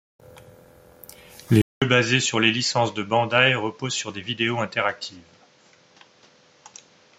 Les jeux basés sur les licences de Bandai, reposent sur des vidéos interactives.